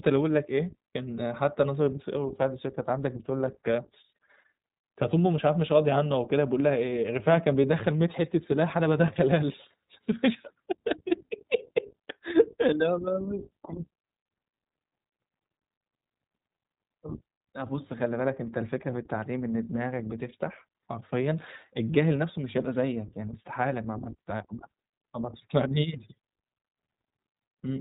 انت اللي بقول لك ايه كان حتى نظر بتسأله وفعلا الشركه كانت عندك بتقول لك آه، كانت امه مش عارف مش راضي عنه او كده بقول لها ايه رفاعي كان بيدخل 100 حته سلاح انا بدخل قال لا بقى لا بص خلي بالك انت الفكره في التعليم ان دماغك بتفتح حرفيا الجاهل نفسه مش هيبقى زيك يعني استحاله ما ما تع- ما ما تقنعنيش